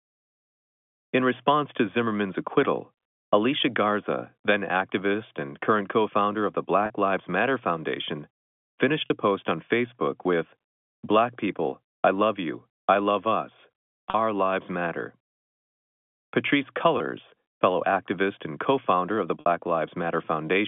In response to Zimmerman's acquittal, Alicia Garza, then activist and current co founder of the Black Lives Matter Foundation, finished a post on Facebook with Black people, I love you, I love us, our lives matter. Patrisse Cullors, fellow activist and co founder of the Black Lives Matter Foundation,